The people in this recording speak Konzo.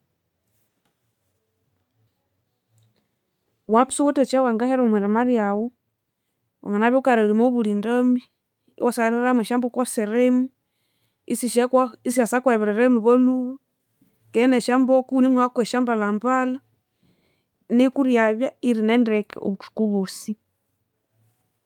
Wamabya isiwuwithe ekyawangahera omwirima lyawu wanginabya wukaririma abulhi ndambi iwasaririra nesyamboko esirimu isisyakwa isisyasa kwebirrere lhuba kenesyamboko iwunemwihaku kwesyambalhabalha niku ryabya irinendeke obuthuku bwosi